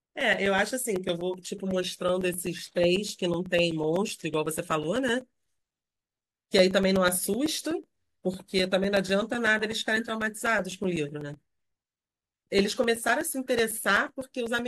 É, eu acho assim que eu vou, tipo, mostrando esses três que não tem monstro, igual você falou, né? Que aí também não assusta, porque também não adianta nada eles ficarem traumatizados com o livro, né? Eles começaram a se interessar porque os